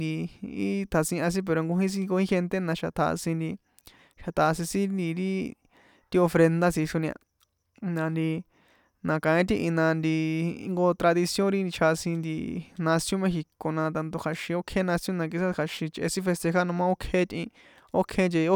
nti í tjasihan sin pero nkojin gente na̱xa̱ tjasin sin nti xa tjasin sin ri ti ofrenda tsixroni a na nti na kaín tihi na nti jnko tradición ri chjasin nti nación mexico na tanto kja̱xin ókje nación na quizás kja̱xin sin chꞌe sin festejar noma ókjé itꞌin ókje